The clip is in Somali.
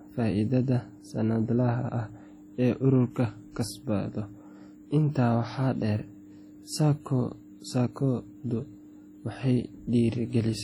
faa’iidada sanadlaha ah ee ururku kasbado. Intaa waxaa dheer, SACCO-du waxay dhiirrigelisaa